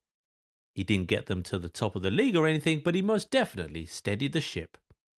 He didn't get them to the top of the league or anything, but he most definitely steadied the ship.